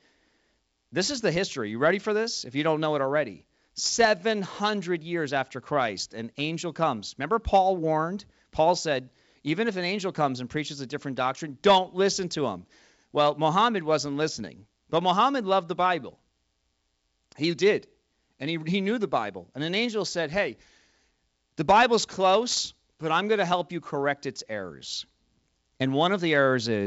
This is the history. You ready for this? If you don't know it already. 700 years after Christ, an angel comes. Remember, Paul warned? Paul said, even if an angel comes and preaches a different doctrine, don't listen to him. Well, Muhammad wasn't listening, but Muhammad loved the Bible. He did. And he, he knew the Bible. And an angel said, Hey, the Bible's close, but I'm going to help you correct its errors. And one of the errors